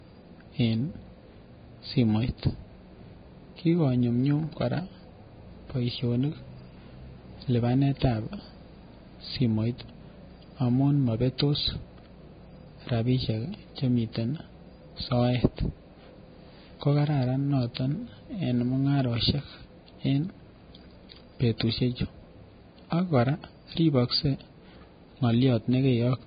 en simoit kikonyumnyum kora boisionik lipanet ab simoit amun mobetos rapisiek chemiten soet ko kararan noton en mung'arosiek en betusiek chu ak kora ribokse ng'olyot nekeyokte